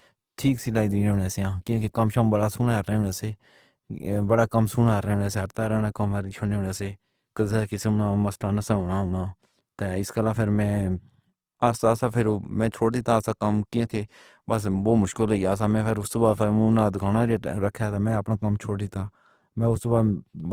ٹھیک سیلائی دیندے توں کم شام وڈا سنیا رہندا سی، وڈا کمان والا رہندا سی۔ کم ہون دے کارن کسے مستان نال ہونا پیا۔ اِس کارن فر وچ آہستہ آہستہ میں چھوڑ دتا، تاں جو بس اوہ مشکل ہی آندی اے۔ میں فر اسٹاف رکھنا چاہندا سی، پر میں اپنا کم چھوڑ دتا۔ میں صرف